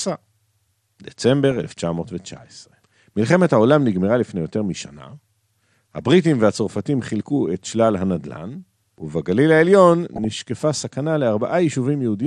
עשה. דצמבר 1919. מלחמת העולם נגמרה לפני יותר משנה, הבריטים והצרפתים חילקו את שלל הנדל"ן, ובגליל העליון נשקפה סכנה לארבעה יישובים יהודיים